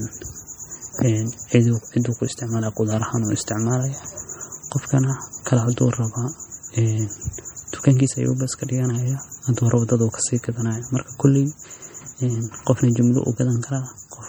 een cedu ku isticmalaya khudar ahan u isticmalaya qofkana hadu rabo dunakisa ayu bas iskadiganaya hadu rabo dad ayu kasi gadanaya marka kuley qofna jumla u u gadan kara